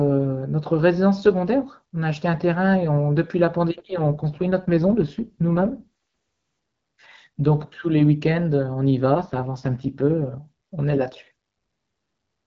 euh, notre résidence secondaire. On a acheté un terrain et on, depuis la pandémie, on construit notre maison dessus, nous-mêmes. Donc, tous les week-ends, on y va, ça avance un petit peu, euh, on est là-dessus.